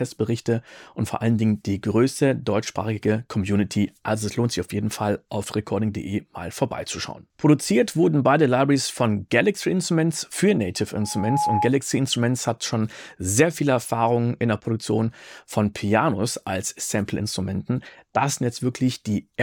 Testberichte und vor allen Dingen die größte deutschsprachige Community. Also es lohnt sich auf jeden Fall auf recording.de mal vorbeizuschauen. Produziert wurden beide Libraries von Galaxy Instruments für Native Instruments und Galaxy Instruments hat schon sehr viele Erfahrungen in der Produktion von Pianos als Sample-Instrumenten. Das sind jetzt wirklich die